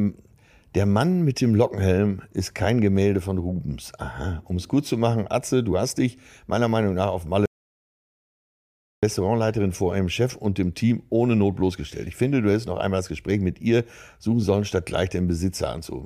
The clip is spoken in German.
der Mann mit dem Lockenhelm ist kein Gemälde von Rubens. Aha. Um es gut zu machen, Atze, du hast dich meiner Meinung nach auf Malle Restaurantleiterin vor einem Chef und dem Team ohne Not bloßgestellt. Ich finde, du hättest noch einmal das Gespräch mit ihr suchen sollen, statt gleich den Besitzer anzurufen.